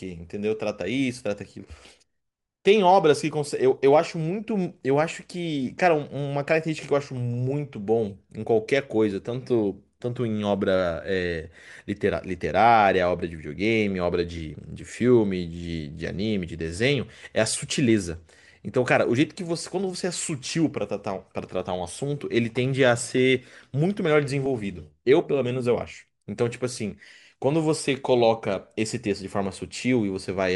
quê? Entendeu? Trata isso, trata aquilo. Tem obras que consegue, eu, eu acho muito, eu acho que, cara, um- uma característica que eu acho muito bom em qualquer coisa, tanto tanto em obra é, litera- literária, obra de videogame, obra de, de filme, de, de anime, de desenho, é a sutileza. Então, cara, o jeito que você, quando você é sutil para tratar, para tratar um assunto, ele tende a ser muito melhor desenvolvido. Eu, pelo menos, eu acho. Então, tipo assim, quando você coloca esse texto de forma sutil e você vai